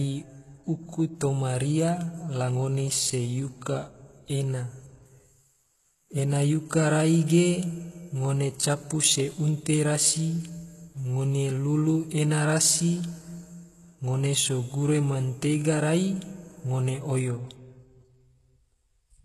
uku toma ria, la ngone so yuka ena, ena yuka rai ge, ngone capu se unti rasi, ngone lulu ena rasi, ngone sogure mantega rai, ngone oyo